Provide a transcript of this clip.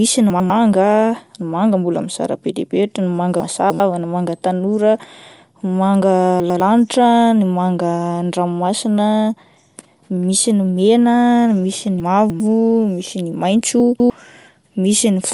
misy ny manga, ny manga mbola mizara be dia be ohatra ny manga mazava, ny manga tanora, ny manga lanitra ah, ny manga an-dranomasina, misy ny mena ,misy ny mavo, misy ny maintso, misy ny